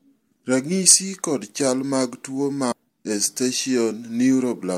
ranyisi kod chal mag tuo esthesioneuroblastoma